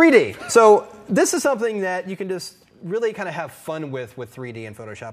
3D. So this is something that you can just really kind of have fun with with 3D in Photoshop.